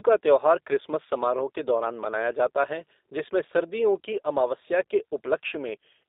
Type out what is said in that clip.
का त्योहार क्रिसमस समारोह के दौरान मनाया जाता है, जिसमें सर्दियों की अमावस्या के उपलक्ष्य में